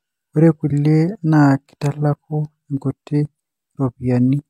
ore kulie na kitalaku inkuti ropiani,